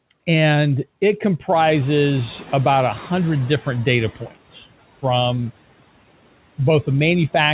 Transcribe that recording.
and it comprises about 100 different data points from both the manufacturing